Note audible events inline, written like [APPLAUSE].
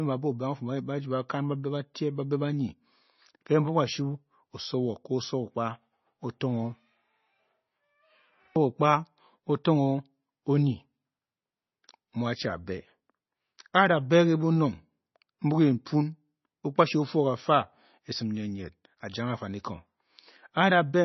baa bang obang ba-fuu mbe ba chi ba kan batbě, batieb. ba-be banyi ke mboup ka shuu, osowo, ko osowo [NOISE] kpa a, o-tang-o onyi mu a-chi a-be, a a-da bě ke bunung mbuu kem puun, okpashi. O̱fuo ga faa, esim nyed-nyed a ja afanikong, a a-da be